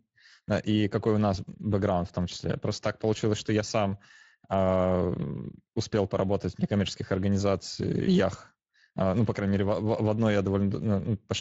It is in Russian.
и какой у нас бэкграунд в том числе. Просто так получилось, что я сам э, успел поработать в некоммерческих организациях а, ну, по крайней мере, в, в одной я довольно ну, ну, почти